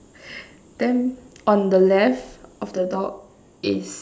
then on the left of the dog is